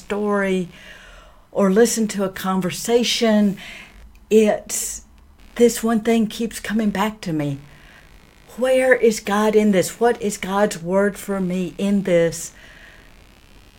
story or listen to a conversation. It's this one thing keeps coming back to me where is God in this? What is God's word for me in this?